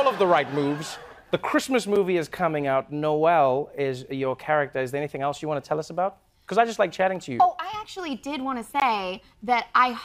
of the right moves. The Christmas movie is coming out. Noelle is your character. Is there anything else you want to tell us about? Because I just like chatting to you. Oh, I actually did want to say that I